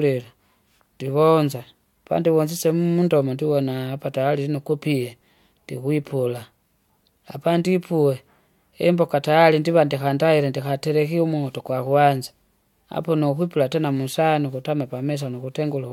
ndivonza, pandivonzize mu- mdomo ndivonaa apa tayari lino kupie, ndikwipula, apandipue, imboka tayari ndiva ndikandaile ndikatekie umoto ukwakwanza. apo nukwipula tena musani ukutama pamesa nukutengule